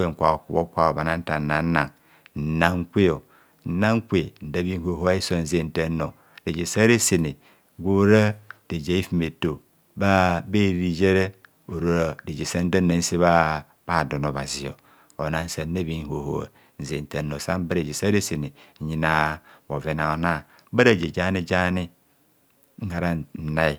kwa hokubho kwah obhana bho nta nna nna nnam kwe, nnam kwe nda bhin hohoa hisonzentannor reje sa re sene gwora reje a'hifumetor bha eriri jere ora reje sanna ndan se bha don obhazio, mona nsanna bhin hohobha nzentannor sanba reje sa resene nyina bhoven a'hona bharaje jani jani nhara nrai